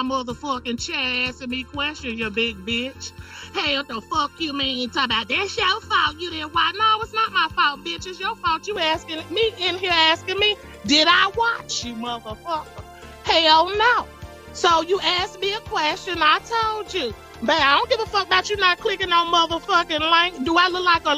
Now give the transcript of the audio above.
motherfucking chair asking me questions, you big bitch? Hey, what the fuck you mean? Talk about that's your fault you didn't watch. No, it's not my fault, bitch. It's your fault you asking me in here asking me, did I watch you, motherfucker? Hell no. So you asked me a question, I told you. But I don't give a fuck about you not clicking on motherfucking link. Do I look like a